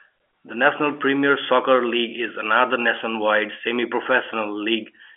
The National Premier Soccer League is another nationwide semi-professional league